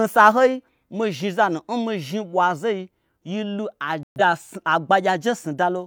saho sahoi mi zhni oza nu n mizhni ɓwazei yilu agbagyia je snudalo